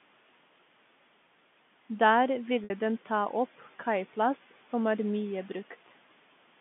Der ville den ta opp kaiplass som er mye brukt.